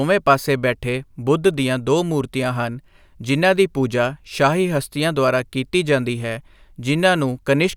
ਦੋਵੇਂ ਪਾਸੇ ਬੈਠੇ ਬੁੱਧ ਦੀਆਂ ਦੋ ਮੂਰਤੀਆਂ ਹਨ, ਜਿਨ੍ਹਾਂ ਦੀ ਪੂਜਾ ਸ਼ਾਹੀ ਹਸਤੀਆਂ ਦੁਆਰਾ ਕੀਤੀ ਜਾਂਦੀ ਹੈ, ਜਿਨ੍ਹਾਂ ਨੂੰ ਕਨਿਸ਼ਕ